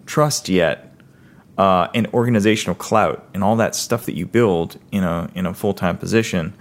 trust yet, uh, and organizational clout, and all that stuff that you build in a in a full time position